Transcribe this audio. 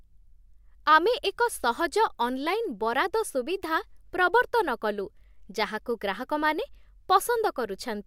ଆମେ ଏକ ସହଜ ଅନଲାଇନ୍ ବରାଦ ସୁବିଧା ପ୍ରବର୍ତ୍ତନ କଲୁ, ଯାହାକୁ ଗ୍ରାହକମାନେ ପସନ୍ଦ କରୁଛନ୍ତି।